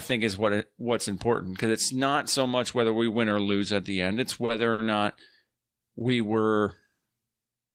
think is what it, what's important because it's not so much whether we win or lose at the end; it's whether or not we were.